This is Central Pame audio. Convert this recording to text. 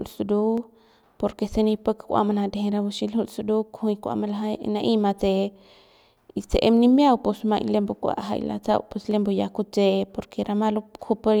suru porque si nikua manateje napu xiljiul suru kujuy kua malaja kua manaey matse y se em nimiau pus lembu kua jay latsau lembe ya kutse porque ya rama kujupu